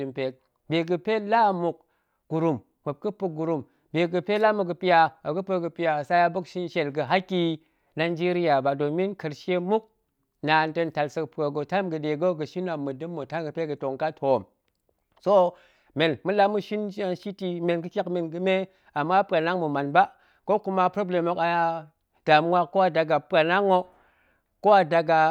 mpe hok, bi ga̱pe la a mmuk gurum ɓi ga̱pe la a muk ga̱pya muop ga̱pa̱ ga̱pya harki nanjeriya, domin karce time ga̱de ga̱shin a mma̱ ka toom, so men ma̱ɗe la ma̱shin shit yi men ga̱ tyak men game ama puanang ma̱ man ɗa, ko kuma problem hola a damuwa hok ko a daga puanang hok, ko a daga